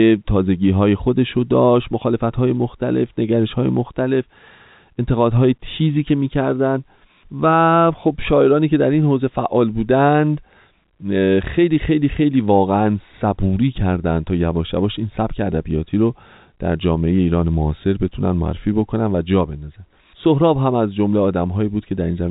تازگی های خودش داشت مخالفت های مختلف نگرش های مختلف انتقادهای تیزی که میکردن و خب شاعرانی که در این حوزه فعال بودند خیلی خیلی خیلی واقعا صبوری کردند تا یواش یواش این سبک ادبیاتی رو در جامعه ایران معاصر بتونن معرفی بکنن و جا بندازن سهراب هم از جمله آدمهایی بود که در این زمینه